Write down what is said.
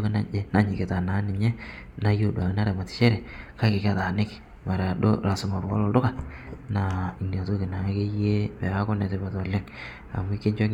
najii nanyikita naa ninye neyeu duake neramatishere kake ketaaniki mara duo peloo lduka naa inia toki naakeye peaku netipat oleng' amu kinsho